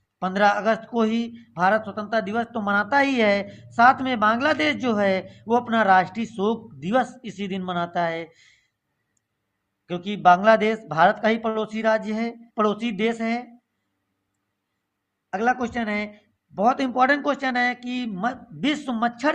पंद्रह अगस्त को ही भारत स्वतंत्रता दिवस तो मनाता ही है साथ में बांग्लादेश जो है वो अपना राष्ट्रीय शोक दिवस इसी दिन मनाता है क्योंकि बांग्लादेश भारत का ही पड़ोसी राज्य है पड़ोसी देश है अगला क्वेश्चन है बहुत इंपॉर्टेंट क्वेश्चन है कि विश्व मच्छर